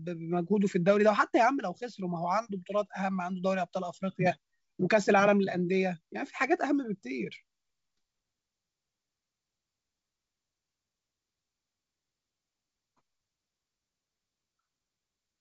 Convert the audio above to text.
بمجهوده في الدوري ده وحتى يا عم لو خسروا ما هو عنده بطولات اهم عنده دوري ابطال افريقيا وكاس العالم للانديه يعني في حاجات اهم بكتير